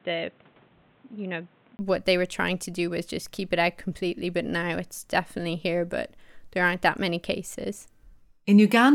the, you know, what they were trying to do was just keep it out completely, but now it's definitely here, but there aren't that many cases. In Uganda,